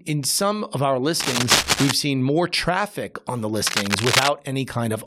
in some of our listings, we've seen more traffic on the listings without any kind of